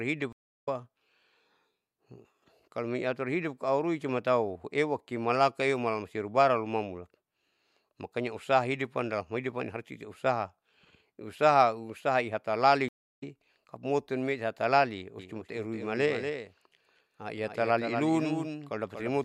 hidop amkoa kalo miator hidop kaaurui cuman tau ewakimalaka aumala musirubara lumaumula, makanya usaha hidupan dalam hidupan harus itai usaha usaha usaha ihatalalite ammotunme ihatalali oscumate ihuruimale'e iatalali ilun kalo dapatimutun